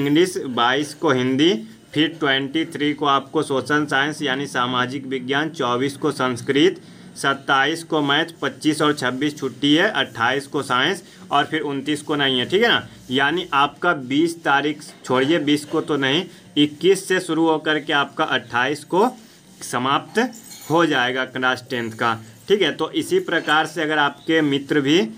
English बाईस को हिंदी फिर ट्वेंटी थ्री को आपको सोशल साइंस यानी सामाजिक विज्ञान चौबीस को संस्कृत सत्ताईस को मैथ पच्चीस और छब्बीस छुट्टी है अट्ठाईस को साइंस और फिर उनतीस को नहीं है ठीक है ना यानी आपका बीस तारीख छोड़िए बीस को तो नहीं इक्कीस से शुरू होकर के आपका अट्ठाईस को समाप्त हो जाएगा क्लास टेंथ का ठीक है तो इसी प्रकार से अगर आपके मित्र भी